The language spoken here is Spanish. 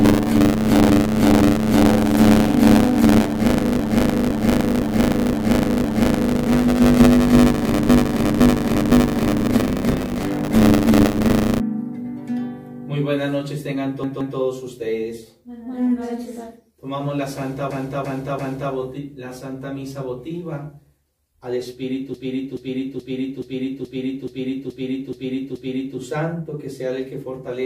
la Santa, la Santa Misa votiva, al Espíritu Santo, que sea el que fortalezca